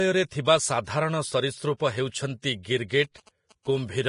ଥିବା ସାଧାରଣ ସରୀସୃପ ହେଉଛନ୍ତି ଗିର୍ଗିଟ୍, କୁମ୍ଭୀର,